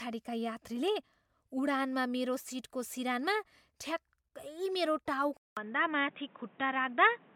पछाडिका यात्रुले उडानमा मेरो सिटको सिरानमा ठ्याक्कै मेरो टाउकोभन्दा माथि खुट्टा राख्दा